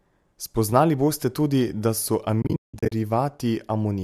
Spoznali boste tudi, da so amini derivati